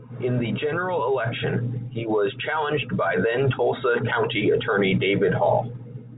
In the general election, he was challenged by then-Tulsa County Attorney David Hall.